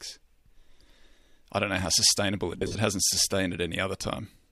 I don't know how sustainable it is. It hasn't sustained at any other time.